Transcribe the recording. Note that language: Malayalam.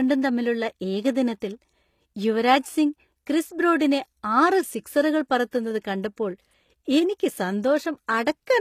തമ്മിലുള്ള ഏകദിനത്തിൽ യുവരാജ് സിംഗ് ക്രിസ് ബ്രോഡിനെ ആറ് സിക്‌സറുകൾ പറത്തുന്നത് കണ്ടപ്പോൾ എനിക്ക് സന്തോഷം അടക്കാൻ